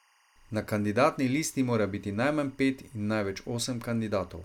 Na kandidatni listi mora biti najmanj pet in največ osem kandidatov.